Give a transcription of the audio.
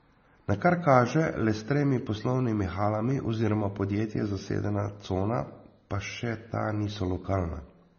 Na kar kaže le s tremi poslovnimi halami oziroma podjetji zasedena cona, pa še ta niso lokalna.